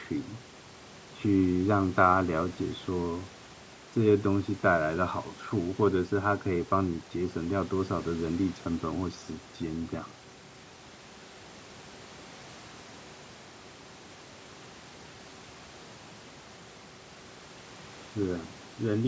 群去让大家了解说这些东西带来的好处，或者是它可以帮你节省掉多少的人力成本或时间这样。子。是啊，人